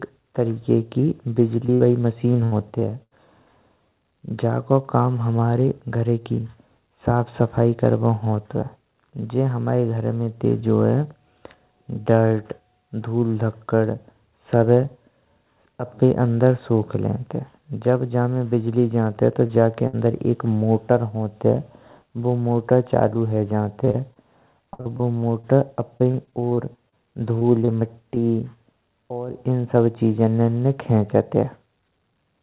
तरेके की बिजली बरी मशीन होतेये। जाको काम हमरे घर की साफ सफाई करवो होतेयो। जे हमरे घर में ते जो है धूल धक्कड़ सब्बे अपने अंदर सोक्क लेतेये, जब जम बिजली जातेये तो जाके अंदर एक मोटर होतेये बु मोटर चालू है जानतेये। और बु मोटर आपै और धूल मट्टी और इनसब चीज ने अपनी और खिचतेये,